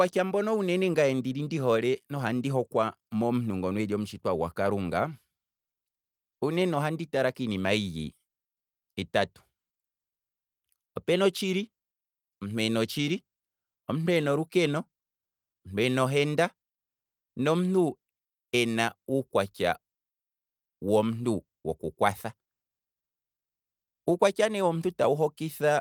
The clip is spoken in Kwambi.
Uukwatya mboka ngaye ndi hole uunene nohandi hokwa momuntu ngono eli omutshitwa gwakalunga, uunene ohandi tala kiinima yili itatu, opena otshili, omuntu ena otshili, omuntu ena olukeno, omuntu ena oshenda, nomuntu ena uukwatya womuntu woku kwatha. Uukwatya ne womuntu tawu hokitha